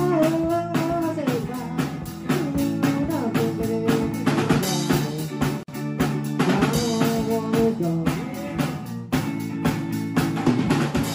gone.